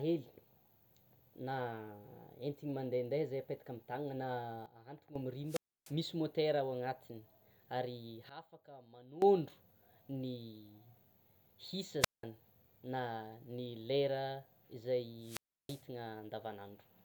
hely, na entina mandendeha zay na apetaka amin'ny tanana na, ahantona amin'ny riba; misy moteur ao anatiny ary hafaka manôndro ny isa zany na ny lera izay faritana andavanandro.